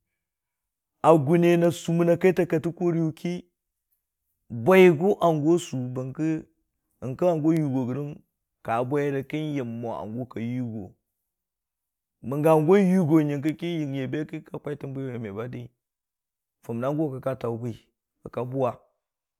a gʊne ki, na sʊmən a kaita. Kattəkoriyʊ ki, bwiigo hangʊ a sʊ, bəngki nyəngkə inangʊ a yogorəng ba bwire kən yəm mo hangir ka yogo, bəngə hangʊ ki, yingi a be ki ka kwaitəng bwiwe me ba dii, fʊnang gu ki ka taʊ bwi, ki ka bʊwa,